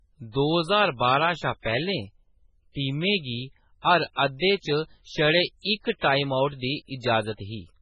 दो ज्हार बारां शा पैह्‌‌‌लें, टीमें गी हर अद्धे च छड़े इक टाइमआउट दी इजाजत ही।